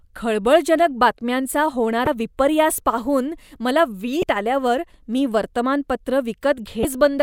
खळबळजनक बातम्यांचा होणारा विपर्यास पाहून मला वीट आल्यावर मी वर्तमानपत्र विकत घेणेच बंद